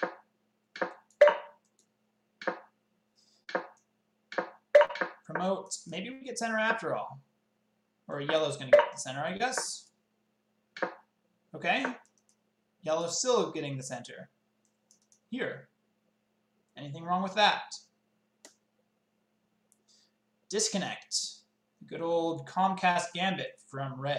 promote. Maybe we get center after all. Or yellow's going to get the center, I guess. Okay. Yellow's still getting the center. Here. Anything wrong with that? Disconnect. Good old Comcast Gambit from Red.